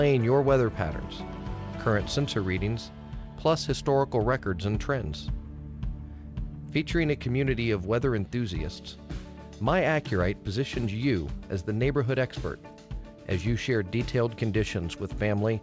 your weather patterns, current sensor readings, plus historical records and trends. Featuring a community of weather enthusiasts, My positions you as the neighborhood expert as you share detailed conditions with family,